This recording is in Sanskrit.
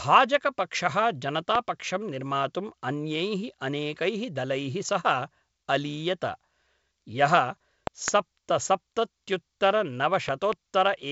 भाजकपक्षः जनतापक्षं निर्मातुम् अन्यैः अनेकैः दलैः सह अलीयत, यः सप्तसप्तत्युत्तरनवशतोत्तरएकसहस्रवर्षे